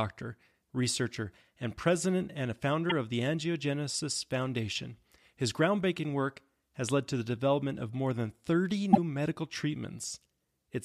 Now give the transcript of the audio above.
doctor, researcher, and president and a founder of the Angiogenesis Foundation. His groundbreaking work has led to the development of more than 30 medical treatments. It's